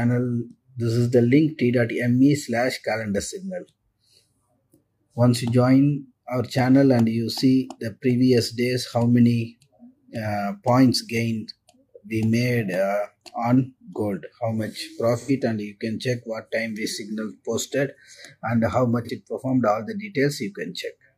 channel this is the link t.me slash calendar signal. Once you join our channel and you see the previous days, how many uh, points gained we made uh, on gold, how much profit, and you can check what time we signal posted and how much it performed. All the details you can check.